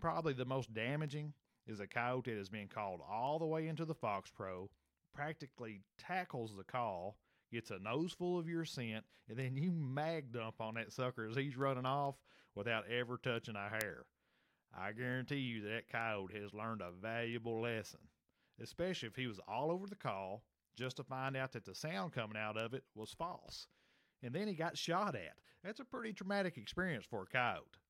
probably the most damaging is a coyote that has been called all the way into the fox pro, practically tackles the call, gets a nose full of your scent, and then you mag dump on that sucker as he's running off without ever touching a hair. I guarantee you that, coyote has learned a valuable lesson, especially if he was all over the call just to find out that the sound coming out of it was false. And then he got shot at. That's a pretty traumatic experience for a coyote.